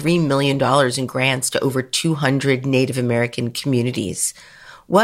$3 million in grants to over 200 Native American communities. What